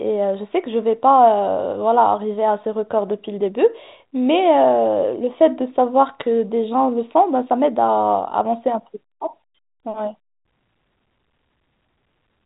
et euh, je sais que je vais pas euh, voilà, arriver à ces records depuis le début, mais euh, le fait de savoir que des gens le font, ben, ça m'aide à avancer un peu. Ouais.